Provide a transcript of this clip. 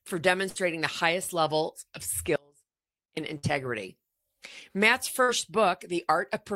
for demonstrating the highest levels of skills and integrity. Matt's first book, The Art of